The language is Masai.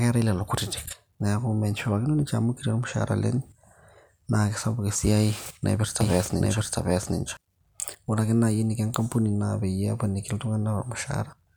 keetay lelo kutitik neeku meshipakino ninche amu kiti ormushaara lenye naa kisapuk naipirrta pees ninche, ore ake naaji eniko enkapuni naa peyie eponiki iltung'anak ormushaara